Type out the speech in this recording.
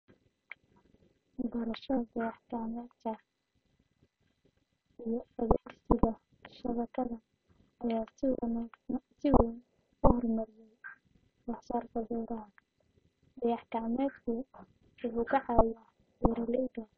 Berashada dayax-gacmeedka iyo adeegsiga shabakadda ayaa si weyn u horumariya wax-soo-saarka beeraha. Dayax-gacmeedku wuxuu ka caawiyaa beeraleyda